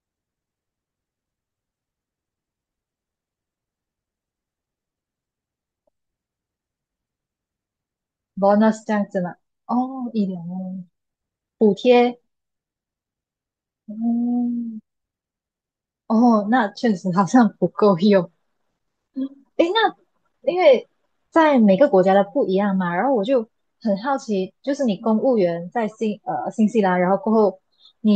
？bonus 这样子吗？哦，医疗哦，补贴，嗯，哦，那确实好像不够用。诶，那因为在每个国家的不一样嘛，然后我就很好奇，就是你公务员在新呃新西兰，然后过后你